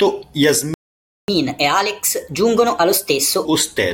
Yasmin e Alex giungono allo stesso ostello.